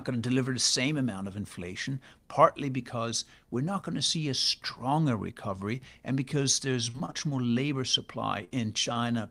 going to deliver the same amount of inflation, partly because we're not going to see a stronger recovery and because there's much more labor supply in China,